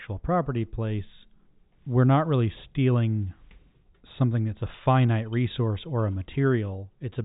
property place we're not really stealing something that's a finite resource or a material. It's